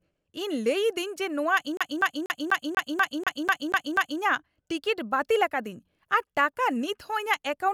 ! ᱤᱧ ᱞᱟᱹᱭ ᱤᱫᱟᱹᱧ ᱡᱮ ᱤᱧ ᱤᱧᱟᱜ ᱴᱤᱠᱤᱴ ᱵᱟᱹᱛᱤᱞ ᱟᱠᱟᱫᱤᱧ ᱟᱨ ᱴᱟᱠᱟ ᱱᱤᱛᱦᱚᱸ ᱤᱧᱟᱜ ᱮᱹᱠᱟᱣᱩᱱᱴ